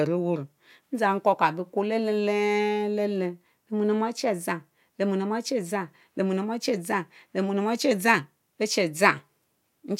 ówuró ndzang gurkabo Quorr léé lenlélen mom léé mom achie dzang lemom lemom achie lemona achie Quan lée centélén drama, lemom dyans, beche dra dzang dzang lemon lemom merere mie